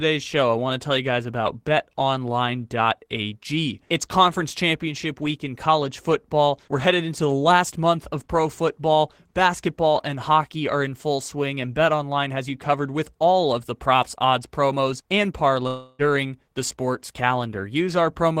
today's show, I want to tell you guys about betonline.ag. It's conference championship week in college football. We're headed into the last month of pro football. Basketball and hockey are in full swing, and BetOnline has you covered with all of the props, odds, promos, and parlays during the sports calendar. Use our promo